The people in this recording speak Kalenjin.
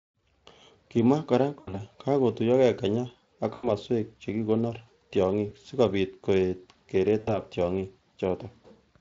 Kimwa kora kakotuyokei Kenya ak kimoswek chekikonore tyongik sikobit koet keret ab tyongik. chotok.